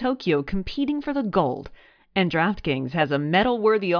Tokyo competing for the gold, and DraftKings has a medal worthy